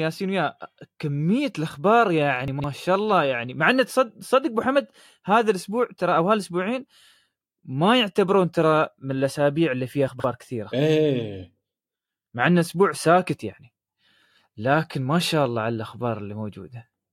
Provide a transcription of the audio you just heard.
ياسين وياه كميه الاخبار يعني ما شاء الله يعني مع ان تصدق تصدق ابو حمد هذا الاسبوع ترى او هالاسبوعين ما يعتبرون ترى من الاسابيع اللي فيها اخبار كثيره. ايه مع انه اسبوع ساكت يعني. لكن ما شاء الله على الاخبار اللي موجوده.